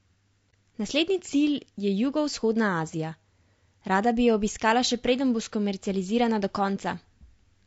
Naslednji cilj je jugovzhodna Azija: "Rada bi jo obiskala še preden bo skomercializirana do konca.